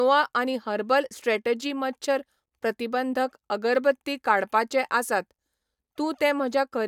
आनी herbal strategy मच्छर प्रतिबंधक अगरबत्ती काडपाचे आसात, तूं ते म्हज्या